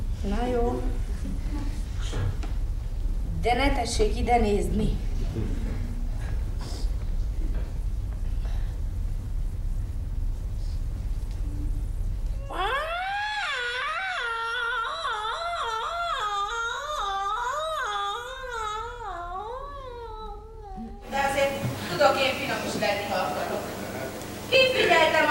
Na jó. De ne tessék ide nézni.